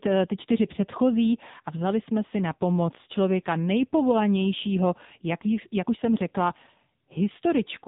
ty čtyři předchozí a vzali jsme si na pomoc člověka nejpovolanějšího, jak, jak už jsem řekla, historičku,